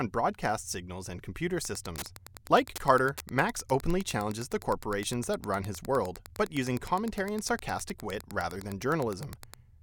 broadcast signals and computer systems. Like Carter, Max openly challenges the corporations that run his world, but using commentary and sarcastic wit rather than journalism.